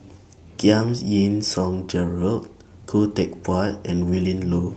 Giam Yean Song Gerald Khoo Teck Puat and Willin Low